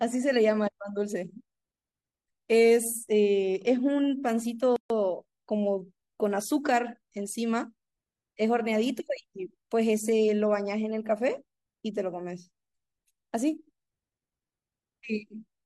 así se le llama el pan dulce. Es, eh, es un pancito como con azúcar encima, es horneadito y pues ese lo bañas en el café y te lo comes. Así, sí,